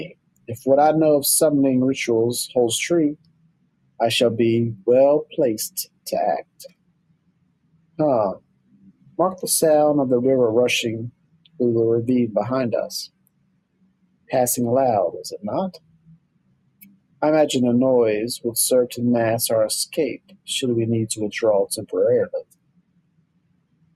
If what I know of summoning rituals holds true, I shall be well placed to act. Ah, huh. Mark the sound of the river rushing through the ravine behind us. Passing loud, is it not? I imagine the noise would serve to mask our escape should we need to withdraw temporarily.